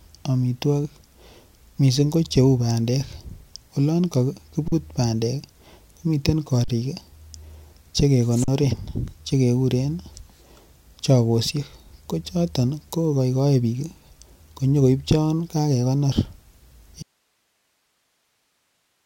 amitwokik, mising ko cheu bandek olon kakibute bandek , miten korik chekekonoren chekekuren chakosyek ko choton ko kaikai bik konyokoib chon kakekonor